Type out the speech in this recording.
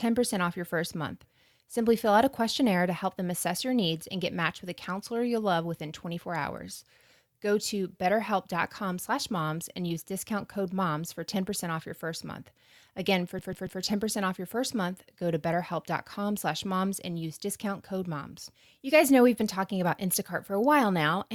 10% off your first month. Simply fill out a questionnaire to help them assess your needs and get matched with a counselor you'll love within 24 hours. Go to betterhelp.com slash moms and use discount code moms for 10% off your first month. Again, for 10% off your first month, go to betterhelp.com slash moms and use discount code moms. You guys know we've been talking about Instacart for a while now,